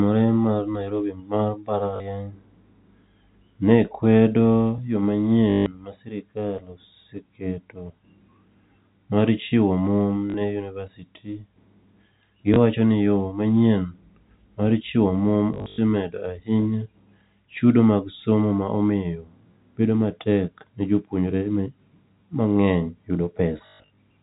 mar Nairobi mar mbalariany, ne kwedo yo manyien ma sirkal oseketo mar chiwo omwom ne university. Giwacho ni yo manyien mar chiwo omwom osemedo ahinya chudo mag somo ma omiyo bedo matek ne jopuonjore ne mangény yudo pesa.